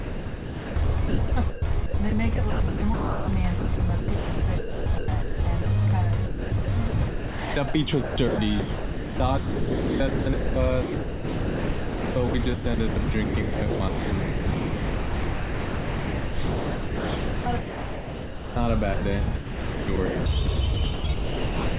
they make it look way more romantic in the pictures they of it, and it's kind of just... That beach was dirty. Out. Thought it was going to be better than it was, but we just ended up drinking white wine. It still works for us. not a bad day. Not a bad day. Could be worse.